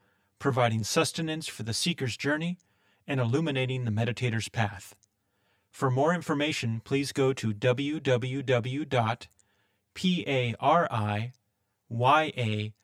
providing sustenance for the seeker's journey, and illuminating the meditator's path. For more information, please go to www.pariyatti.org.